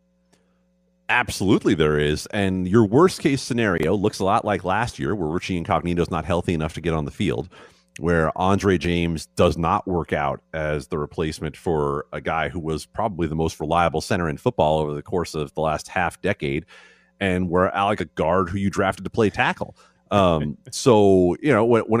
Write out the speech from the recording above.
Absolutely, there is. And your worst case scenario looks a lot like last year, where Richie Incognito is not healthy enough to get on the field, where Andre James does not work out as the replacement for a guy who was probably the most reliable center in football over the course of the last half decade, and where Alex a guard who you drafted to play tackle. Um, so, you know, when, when